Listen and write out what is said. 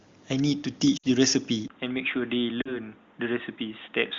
I need to teach the recipe and make sure they learn the recipes steps